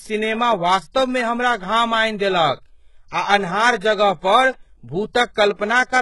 cinema वास्तवमे हमरा घाम आनि देलक आ अन्हार जगह पर भूतक कल्पना